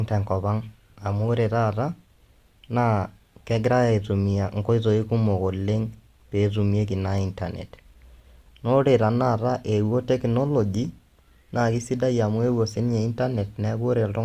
tenkop ang'. Amu ore taata, naa kegirai aitumia inkoitoi kumok oleng petumieki naa Internet. Na ore tanakata eewuo technology, naa kesidai amu eewuo sinye Internet, neku ore